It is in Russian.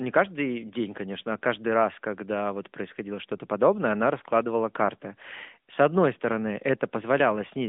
не каждый день, конечно, а каждый раз, когда вот происходило что-то подобное, она раскладывала карты. С одной стороны, это позволяло снизить